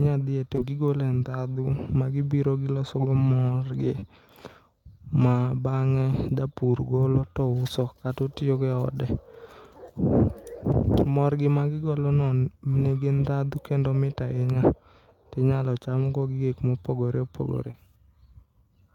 ginya dhiye to gigole ndhdhu ma gibiro giloso go mor gi, ma bang'e japur golo to uso katotiyogo e ode. Morgi ma gigolono nigi ndhadhu kendo mit ahinya, tinyalo cham go gik mopogore opogore.